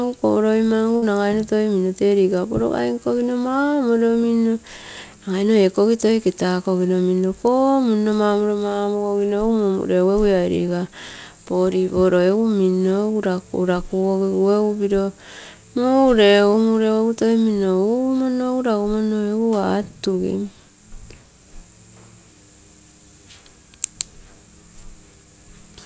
kolo imanno egu toi tee liga poro gai nkogigo mau moliro ninno nagai toi ee kogi ketakogino toi ninno mau moro komunno mamogogim, egu mumureugu lai liga valleybau nino egu rakurakugogigu, egu piro mureui, mureu gutoi minno umonno egu ragumonno egu toi mau maliro atugiim.